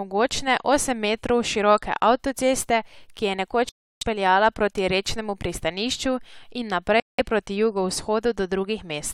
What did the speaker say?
mogočne osem metrov široke avtoceste, ki je nekoč peljala proti rečnemu pristanišču in naprej proti jugovzhodu do drugih mest.